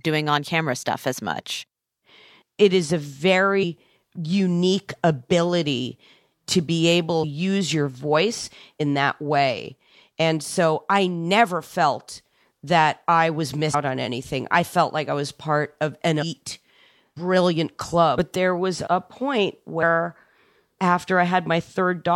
doing on camera stuff as much? It is a very unique ability to be able use your voice in that way. And so I never felt that I was missing out on anything. I felt like I was part of an elite, brilliant club. But there was a point where, after I had my third